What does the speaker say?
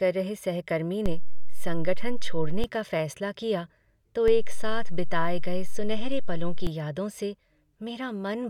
कर रहे सहकर्मी ने संगठन छोड़ने का फैसला किया तो एक साथ बिताए गए सुनहरे पलों की यादों से मेरा मन